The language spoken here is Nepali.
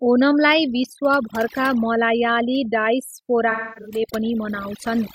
ओनमलाई विश्वभरका मलायाली डायस्पोराहरूले पनि मनाउँछन्।